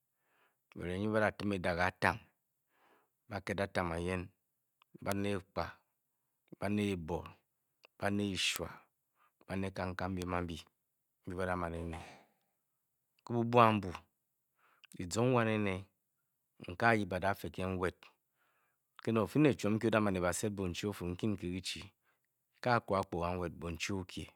badatim odage atom, ba-ket atam ayen ba-ne ng eshwa ba-neing kangkang byem ambyi ke bubwo ambu, agong bwan ene, a a-yib a-dafe ke nwet. ofi ne chwon n kyi o-daba set bondu o-fu, nkyi nke kyi-chi a-ko akpnga nwet bondu o o-kye